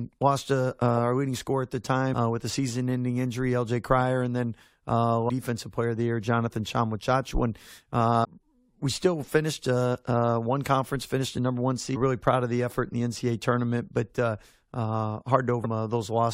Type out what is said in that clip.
lost to, uh, uh, our leading scorer at the time uh, with a season-ending injury, LJ Cryer, and then uh, defensive player of the year, Jonathan Tchamwa Tchatchoua. Uh, we still finished uh, uh, one conference, finished the number one seed, really proud of the effort in the NCAA tournament, but uh, hard to overcome those losses